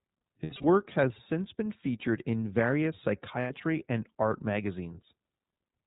His work has since been featured in various psychiatry and art magazines.